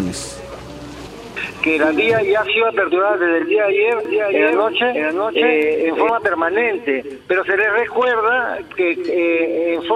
Que la vía ya ha sido aperturada desde el día de ayer, en la noche, eh, en forma permanente, pero se les recuerda que eh, en